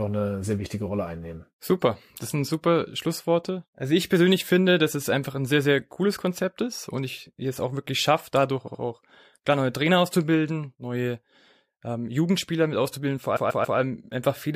eine sehr wichtige Rolle einnehmen. Super, das sind super Schlussworte. Also ich persönlich finde, dass es einfach ein sehr, sehr cooles Konzept ist und ich es auch wirklich schaffe, dadurch auch klar neue Trainer auszubilden, neue ähm, Jugendspieler mit auszubilden, vor allem einfach viele